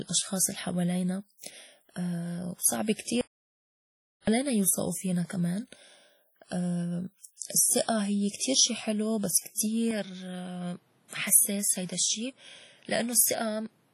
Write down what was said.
بالأشخاص الحوالينا، صعب كتير حوالينا يوسئو فينا كمان. السّئة هيّ كتير شي حلو بس كتير حسّاس هيدا الّشي، لأنّو السّئة